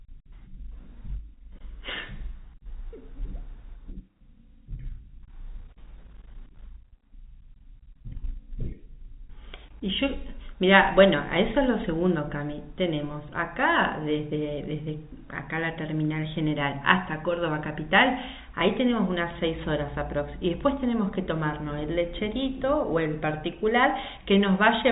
Y yo, mira, bueno, a eso es lo segundo, Cami. Tenemos acá, desde, desde acá la terminal general hasta Córdoba capital, ahí tenemos unas seis horas aprox. Y después tenemos que tomarnos el lecherito o el particular que nos va a